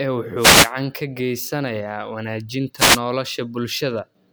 ah wuxuu gacan ka geysanayaa wanaajinta nolosha bulshada.